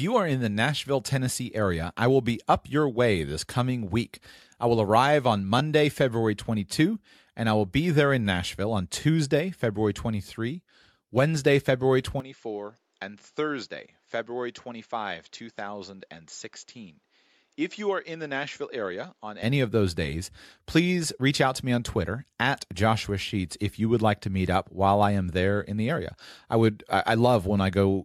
you are in the Nashville, Tennessee area, I will be up your way this coming week. I will arrive on Monday, February 22, and I will be there in Nashville on Tuesday, February 23, Wednesday, February 24, and Thursday, February 25, 2016. If you are in the Nashville area on any of those days, please reach out to me on Twitter at Joshua Sheats if you would like to meet up while I am there in the area. I would, I love when I go